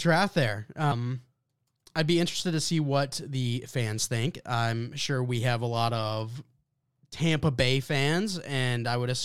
draft there. Um, I'd be interested to see what the fans think. I'm sure we have a lot of Tampa Bay fans, and I would